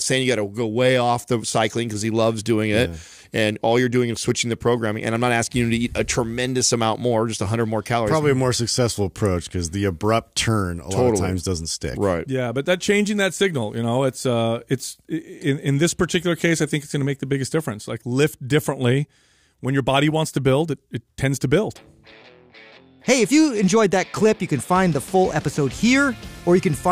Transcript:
saying you got to go way off the cycling because he loves doing it and all you're doing is switching the programming. And I'm not asking you to eat a tremendous amount more, just 100 more calories. Probably a more successful approach because the abrupt turn a totally. lot of times doesn't stick. Right. Yeah, but that changing that signal, you know, it's uh, it's in in this particular case, I think it's going to make the biggest difference. Like lift differently when your body wants to build, it, it tends to build. Hey, if you enjoyed that clip, you can find the full episode here, or you can find